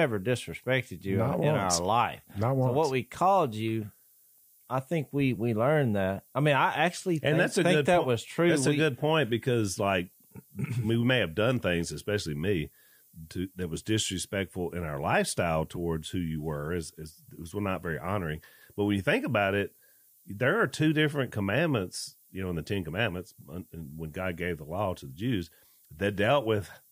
never disrespected you Not in once. our life. Not once. So what we called you, I think we we learned that. I mean, I actually and that's a think good that po- was true. That's we, a good point because like we may have done things, especially me, to, that was disrespectful in our lifestyle towards who you were. Is is was not very honoring. But when you think about it, there are two different commandments. You know, in the Ten Commandments, when God gave the law to the Jews, that dealt with